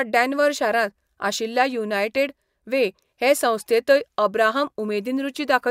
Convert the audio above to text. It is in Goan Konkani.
डॅन्व्हर शारांत आशिल्ल्या युनायटेड वे हे संस्थेंतय अब्राहम उमेदीन रूची